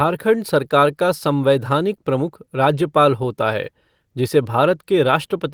झारखंड सरकार का संवैधानिक प्रमुख राज्यपाल होता है, जिसे भारत के राष्ट्रपति